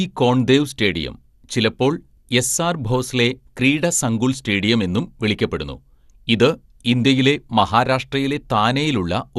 Kondadev stadium, ചിലപ്പോൾ S R Bhosale Krida Sankul stadium എന്നും വിളിക്കപ്പെടുന്നു. ഇത് ഇന്ത്യയിലെ മഹാരാഷ്ട്രയിലെ താനെയിലുള്ള